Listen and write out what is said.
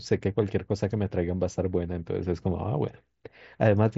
sé que cualquier cosa que me traigan va a estar buena, entonces es como, ah, bueno. Además de